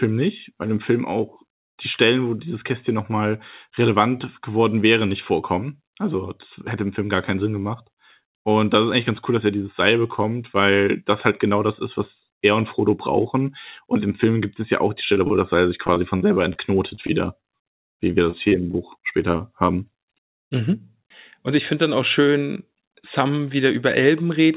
Film nicht, weil im Film auch die Stellen, wo dieses Kästchen nochmal relevant geworden wäre, nicht vorkommen. Also das hätte im Film gar keinen Sinn gemacht. Und das ist eigentlich ganz cool, dass er dieses Seil bekommt, weil das halt genau das ist, was er und Frodo brauchen. Und im Film gibt es ja auch die Stelle, wo das Seil sich quasi von selber entknotet wieder, wie wir das hier im Buch später haben. Mhm. Und ich finde dann auch schön, Sam wieder über Elben reden